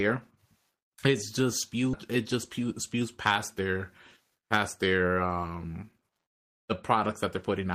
it's just spews it just spews, past their past their um the products that they're putting